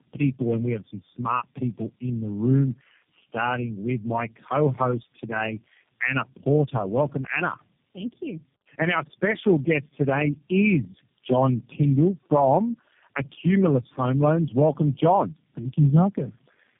people, and we have some smart people in the room, starting with my co host today, Anna Porter. Welcome, Anna. Thank you. And our special guest today is John Tindall from Accumulus Home Loans. Welcome, John. Thank you, Zarko.